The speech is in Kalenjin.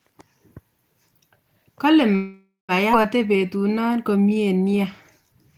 kale Maya ibwate petunan komyee nea